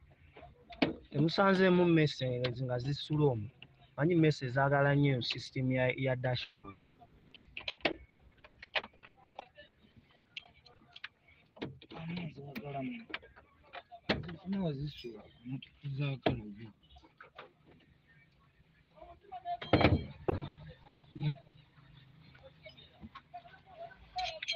temusanzeemu mmese nga zisula omu manyi mmese ezaagala nnyo sisitemu ya dashboard zaagala mu zifunawe zisula omutuku zaagala